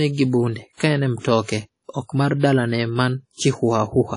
onegi gi bunde ka en e mtoke oko mar dalane man Chihuahua.